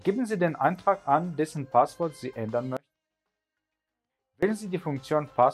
Geben Sie den Eintrag an, dessen Passwort Sie ändern möchten. Wählen Sie die Funktion Passwort